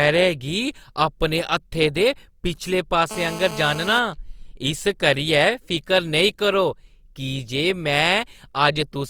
शैह्‌रै गी अपने हत्थै दे पिछले पास्से आंह्‌गर जानना आं, इस करियै फिकर नेईं करो की जे में अज्ज